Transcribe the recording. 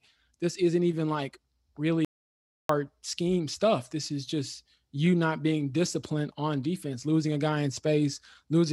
this isn't even like really hard scheme stuff. This is just you not being disciplined on defense, losing a guy in space, losing